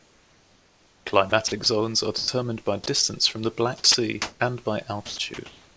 Climatic zones are determined by distance from the Black Sea and by altitude.